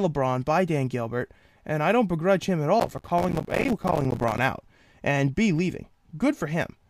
LeBron, by Dan Gilbert, and I don't begrudge him at all for calling Le- a calling LeBron out and b leaving. Good for him,